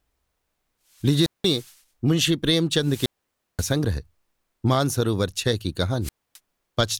मुंशी प्रेमचंद संग्रह मानसरोवर छह की कहानी